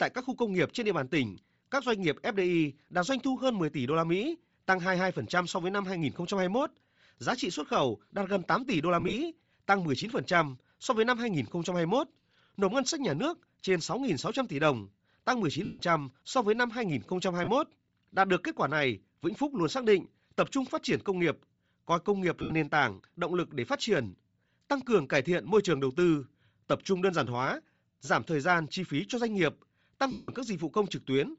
tại các khu công nghiệp trên địa bàn tỉnh, các doanh nghiệp FDI đạt doanh thu hơn 10 tỷ đô la Mỹ, tăng 22% so với năm 2021. Giá trị xuất khẩu đạt gần 8 tỷ đô la Mỹ, tăng 19% so với năm 2021. Nộp ngân sách nhà nước trên 6.600 tỷ đồng, tăng 19% so với năm 2021. Đạt được kết quả này, Vĩnh Phúc luôn xác định tập trung phát triển công nghiệp, coi công nghiệp là nền tảng, động lực để phát triển, tăng cường cải thiện môi trường đầu tư, tập trung đơn giản hóa, giảm thời gian chi phí cho doanh nghiệp, tăng các dịch vụ công trực tuyến